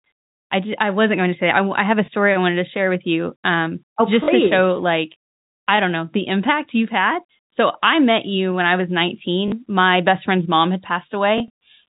I did, I wasn't going to say that. I, I have a story I wanted to share with you, um, oh, just please. to show like I don't know the impact you've had. So I met you when I was 19. My best friend's mom had passed away,